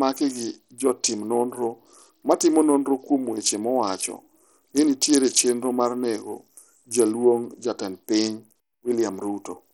gi jotim nonro matimo nonro kuom weche mawacho ni nitie chenro mar nego Jaluong' Jatend Piny William Ruto.